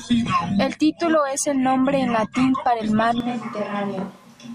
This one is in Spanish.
El título es el nombre en latín para el Mar mediterráneo.